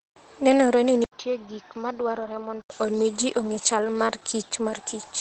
Nenore ni nitie gik ma dwarore mondo omi ji ong'e chal mar kich mar kich.